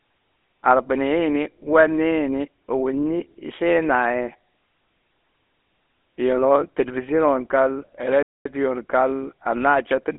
arbiniĩ ni, wenniĩ ni ôwonni šiĩ naĩ. Yunu têlevizinuo ni kal, êredio ni kal, anna-ã četu